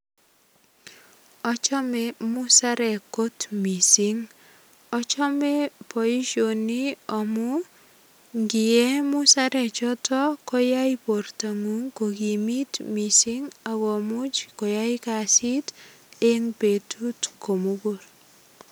Achome musarek kot mising. Achome boisioni amu ngie musarechoto koyai bortangung kogimit mising ak komuch koyai kasit eng betut komugul.